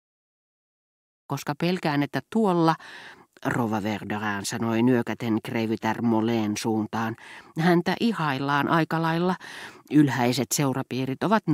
liian kovalla äänellä, koska pelkään, että tuolla, Rova Verderään sanoi nyökäten Kreivitär Moleen suuntaan, häntä ihaillaan aika lailla. Ylhäiset seurapiirit ovat